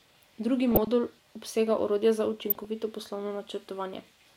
Drugi modul obsega orodja za učinkovito poslovno načrtovanje.